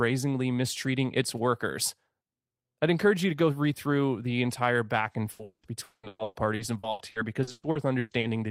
brazenly mistreating its workers. I'd encourage you to go read through the entire back and forth between all the parties involved here because it's worth understanding the